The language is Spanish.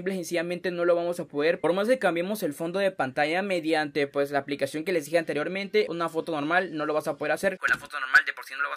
simple y sencillamente no lo vamos a poder, por más que cambiemos el fondo de pantalla mediante pues la aplicación que les dije anteriormente, una foto normal no lo vas a poder hacer, con la foto normal de por sí no lo vas